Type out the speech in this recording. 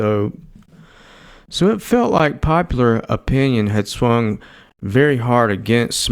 So so it felt like popular opinion had swung very hard against